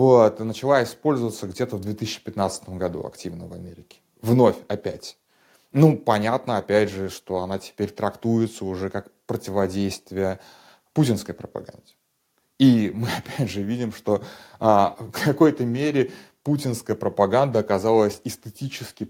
вот, начала использоваться где-то в 2015 году активно в Америке. Вновь, опять. Ну, понятно, опять же, что она теперь трактуется уже как противодействие путинской пропаганде. И мы опять же видим, что а, в какой-то мере путинская пропаганда оказалась эстетически